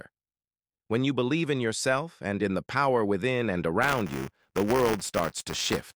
When you believe in yourself and in the power within and around you, the world starts to shift.